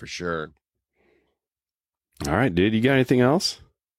sure. All right, dude. You got anything else?